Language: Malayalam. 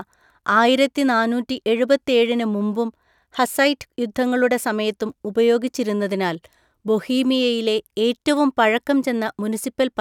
ആയിരത്തിനാനൂറ്റിഎഴുപത്തേഴിന് മുമ്പും ഹസ്സൈറ്റ് യുദ്ധങ്ങളുടെ സമയത്തും ഉപയോഗിച്ചിരുന്നതിനാൽ, ബൊഹീമിയയിലെ ഏറ്റവും പഴക്കം ചെന്ന മുനിസിപ്പൽ